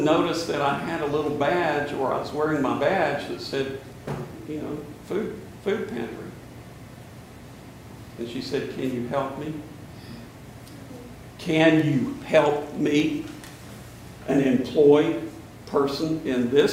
noticed that I had a little badge, or I was wearing my badge that said, you know, food, food pantry. And she said, Can you help me? Can you help me, an employed person in this